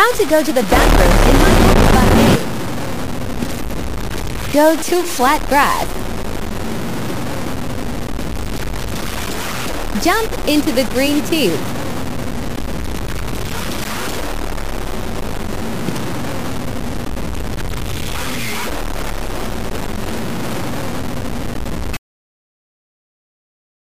How to go to the bathroom in my home game? Go to flat grass. Jump into the green tube.